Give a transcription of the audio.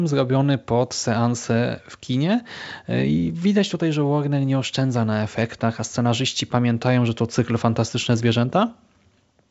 zrobiony pod seansę w kinie e, i widać tutaj, że Warner nie oszczędza na efektach, a scenarzyści pamiętają, że to cykl Fantastyczne Zwierzęta